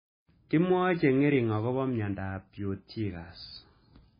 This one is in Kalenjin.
Kimwae cheng'ering' akopo miandop Peutz Jagers